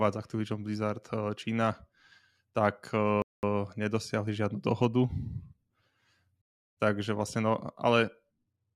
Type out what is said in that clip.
s Activision Blizzard eh, Čína, tak eh, nedosiahli žiadnu dohodu. Takže vlastne, no, ale